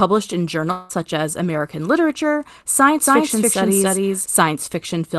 published in journals such as American Literature, Science Fiction Studies, Science Fiction Film